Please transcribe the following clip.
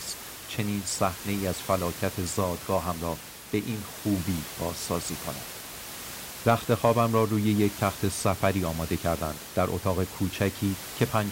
چنین صحنه ای از فلاکت زادگاهم را به این خوبی بازسازی کند. رخت خوابم را روی یک تخت سفری آماده کردند در اتاق کوچکی که پنجره